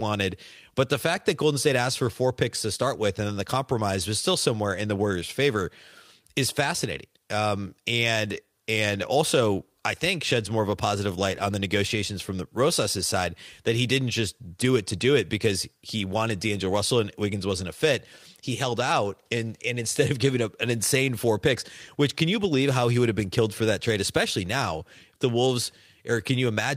wanted. But the fact that Golden State asked for four picks to start with and then the compromise was still somewhere in the Warriors' favor is fascinating. Um, and and also I think sheds more of a positive light on the negotiations from the Rosas' side that he didn't just do it to do it because he wanted D'Angelo Russell and Wiggins wasn't a fit. He held out and and instead of giving up an insane four picks, which can you believe how he would have been killed for that trade, especially now if the Wolves or can you imagine